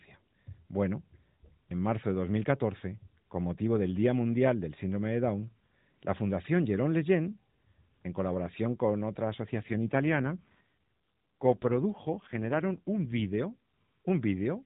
Bueno, en marzo de 2014, con motivo del Día Mundial del Síndrome de Down, la Fundación Jérôme Lejeune, en colaboración con otra asociación italiana, coprodujo, generaron un vídeo, un vídeo,